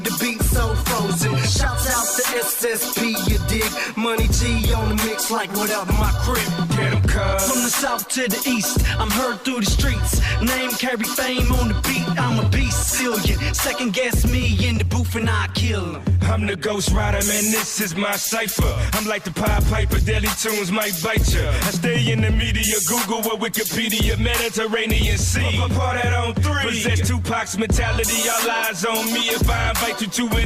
the beat so frozen. Shouts out to SSP, you dig? Money G on the mix, like what up, my crib? Get him, south to the east. I'm heard through the streets. Name carry fame on the beat. I'm a beast. million. Second guess me in the booth and I kill him. I'm the ghost rider, man, this is my cipher. I'm like the Pied Piper, Daily Tunes might bite ya. I stay in the media, Google what Wikipedia, Mediterranean Sea. I'm part that on three. Possess Tupac's mentality, all eyes on me. If I invite you to an